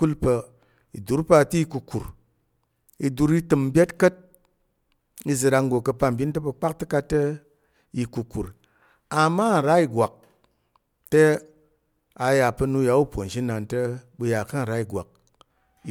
pa̱ idur pa te i kukur, idur i təm mbyet ka̱t. Iza̱ ranggo ka̱ pambin pa̱ kpata̱kat te i kukur, ama nra ìgwak te a ya pa̱ na u yà ku uponzhinan te ɓu ya ka̱ nra ìgwak